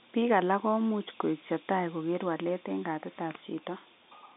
Biik alak komuch koik chetai koker walet en gait ab chito